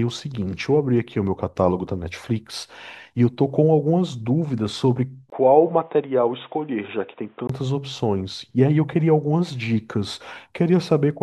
o seguinte, eu abri aqui o meu catálogo da Netflix e eu tô com algumas dúvidas sobre qual material escolher, já que tem tantas opções. E aí, eu queria algumas dicas. Queria saber